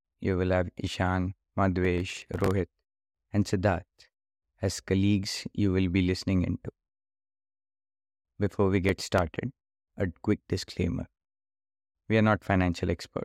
you will have Ishan, Madhvesh, Rohit, and Siddharth as colleagues you will be listening into. Before we get started, a quick disclaimer. We are not financial experts